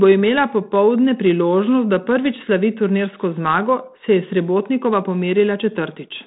bo imela popoldne priložnost, da prvič slavi turnirsko zmago, se je Srebotnikova pomerila četrtič.